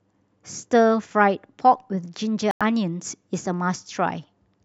Stir Fry pork with ginger onions is a must try